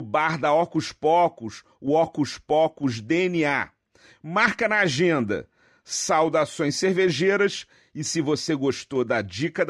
bar da Ocus Pocos, o Ocus Pocos DNA. Marca na agenda. Saudações cervejeiras e se você gostou da dica da